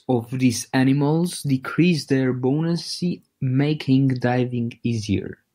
of these animals decreased their buoyancy, making diving easier.